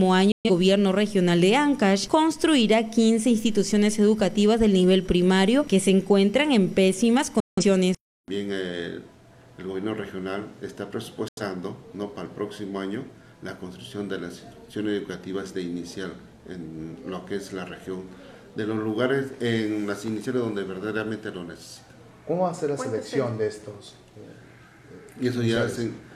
año gobierno regional de Ancash construirá 15 instituciones educativas del nivel primario que se encuentran en pésimas condiciones. Bien, eh, el gobierno regional está presupuestando ¿no? para el próximo año la construcción de las instituciones educativas de inicial en lo que es la región, de los lugares en las iniciales donde verdaderamente lo necesitan. ¿Cómo va la selección de estos? y eso ya se,